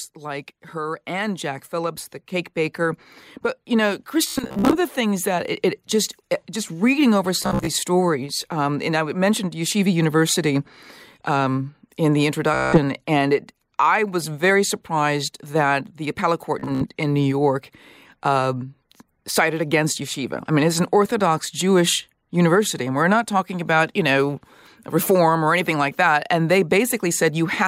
like her and Jack Phillips, the cake baker. But you know, Kristen, one of the things that it, it just uh, just reading over some of these stories, um, and I mentioned Yeshiva University. Um, in the introduction, and it, I was very surprised that the appellate court in, in New York um, cited against yeshiva. I mean, it's an Orthodox Jewish university, and we're not talking about, you know, reform or anything like that. And they basically said you have